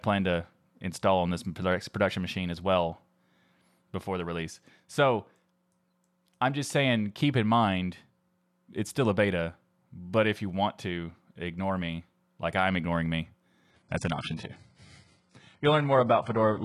plan to install on this production machine as well before the release. So I'm just saying, keep in mind, it's still a beta, but if you want to ignore me, like I'm ignoring me, that's an option too. You'll learn more about Fedora